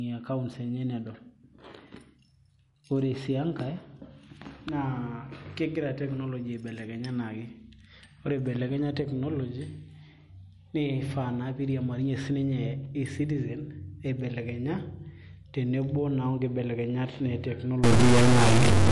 accounts enye nedol ore sii enkae naa kegira technology aibelekenya enaake ore ibelekenya technology nifaa naa piiriamariyie sinye e citizen aibelekenya tenebo naa onkibelekenyat naa e technology yianaake.